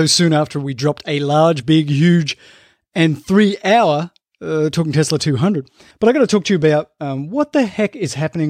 soon after we dropped a large, big, huge, and three hour uh, Talking Tesla 200. But I got to talk to you about um, what the heck is happening